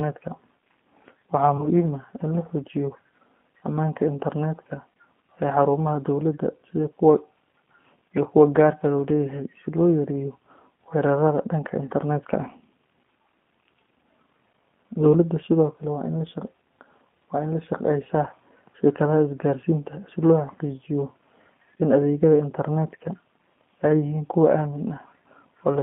internetka. Waxaa muhiim ah in la xoojiyo ammaanka internetka ee xarumaha dowladda iyo kuwa gaarka loo leeyahay si loo yareeyo weerarrada dhanka internetka ah. Dowladda sidoo kale waa in ay la shaqeysaa shirkadaha isgaarsiinta si loo xaqiijiyo in adeegyada internetka ay yihiin kuwo aamin ah oo la